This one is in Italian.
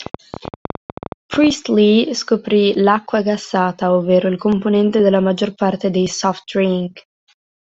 Priestley scoprì l'acqua gassata, ovvero il componente della maggior parte dei "soft drink".